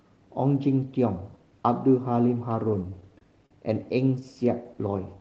Ong Jin Teong Abdul Halim Haron and Eng Siak Loy